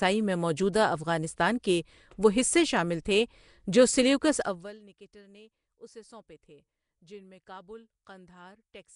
رسائی میں موجودہ افغانستان کے وہ حصے شامل تھے جو سیلیوکس اول نکیٹر نے اسے سونپے تھے جن میں کابل، قندھار، ٹیکسلا